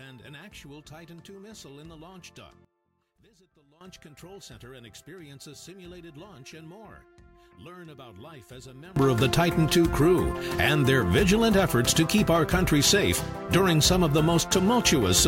and an actual Titan II missile in the launch duct. Visit the Launch Control Center and experience a simulated launch and more. Learn about life as a member of the Titan II crew and their vigilant efforts to keep our country safe during some of the most tumultuous